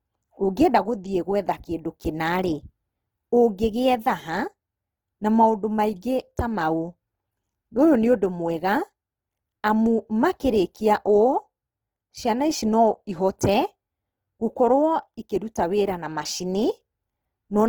ũngĩenda gũthiĩ gwetha kĩndũ kĩna rĩ ũngĩgĩetha ha? na maũndũ maingĩ ta mau. Ũyũ nĩ ũndũ mwega amu makĩrĩkia ũũ ciana ici no ihote gũkorwo ikĩruta wĩra na macini ona